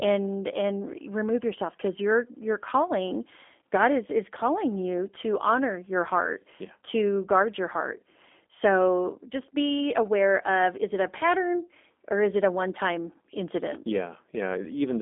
and and remove yourself because you're you're calling. God is is calling you to honor your heart, yeah. to guard your heart. So just be aware of is it a pattern or is it a one time incident? Yeah, yeah. Even